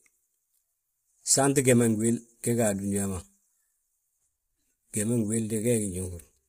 gsaanti geme ngi wil gee ga a dúniyaa ma, gemin ngi wil gee ga a dúniyaa ma.